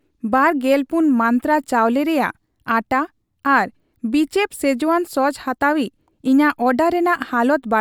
ᱵᱟᱨ ᱜᱮᱞᱯᱩᱱᱢᱟᱱᱛᱨᱟ ᱪᱟᱣᱞᱮ ᱨᱮᱭᱟᱜ ᱟᱴᱷᱟ ᱟᱨ ᱵᱤᱪᱮᱯᱷ ᱥᱮᱡᱣᱟᱱ ᱥᱚᱥ ᱦᱟᱛᱟᱣᱤᱡᱽ ᱤᱧᱟᱜ ᱚᱰᱟᱨ ᱨᱮᱱᱟᱜ ᱦᱟᱞᱚᱛ